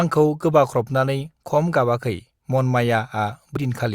आंखौ गोबाख्रब नानै खम गाबाखै मनमायाआ दिन खालि